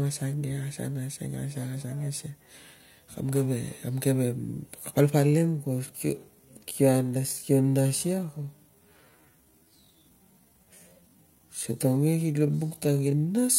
asuang ke na sa na sa na asang ke, kam keve, kam keve palpalim ko kio under kio nas lam, si taun ke kio buk ta kinas